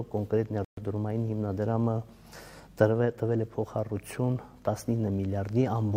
կոնկրետ ներդրումային հիմնադրամը տրվել է փոխառություն 19 միլիարդի